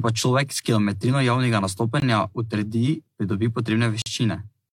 pa človek s kilometrino javnega nastopanja utrdi, pridobi potrebne veščine.